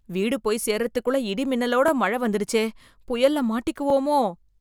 வீடு போய் சேர்றதுக்குள்ள, இடி மின்னலோட மழ வந்துடுச்சே... புயல்ல மாட்டிக்குவோமோ...